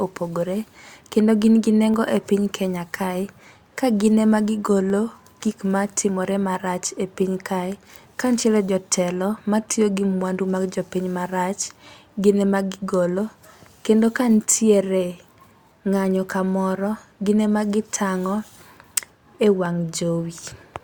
opogore. Kendo gin gi nengo e piny kenya kae ka gin ema gigolo gik matimore marach e piny kae ka ntiere jotelo matiyo gi mwandu mag jopiny marach, gin ema gigolo kendo ka ntiere ng'anyo kamoro gine ma gitang'o e wang' jowi.